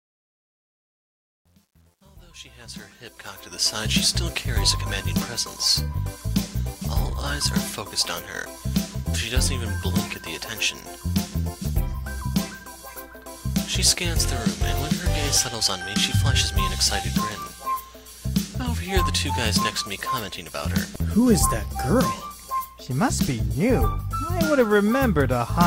Although she has her hip cocked to the side, she still carries a commanding presence. All eyes are focused on her, she doesn't even blink at the attention. She scans the room, and when her gaze settles on me, she flashes me an excited grin hear the two guys next to me commenting about her. Who is that girl? She must be new. I would have remembered a hottie